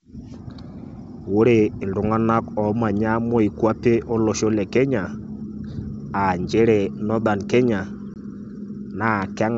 ore iltunganak omanaya moikwape olosho le kenya aa nchere northern kenya, naakenga